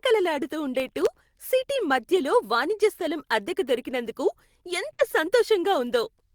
కళకళలాడుతూ ఉండేట్టు సిటీ మధ్యలో వాణిజ్య స్థలం అద్దెకు దొరికినందుకు ఎంత సంతోషంగా ఉందో.